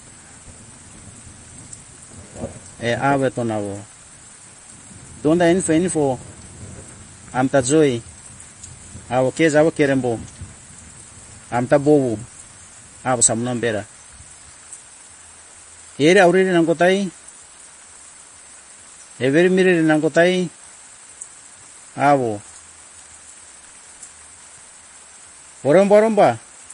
eh awete nawo donda enifo - enifo amta joi awo ke jawo kerembo amta bowu awo samuna bera keri aurere ra nangota hei everi mireri nangota hei awo oromba - oromba